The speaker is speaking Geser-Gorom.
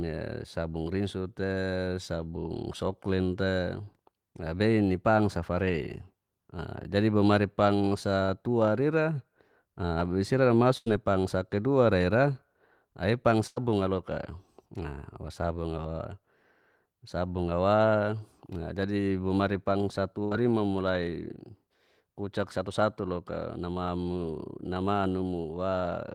me sabung risno te, sabung soklin te, bei ni pang a sa farei a jadi bomari pang sa tua rira a abis ira masu nai pang sa kedua ra ira i pang sabunga loka. a wasabunga wa sabung awa a jadi bomari pang satua ri mo mulai kucak satu satu loka namamu nama numu wa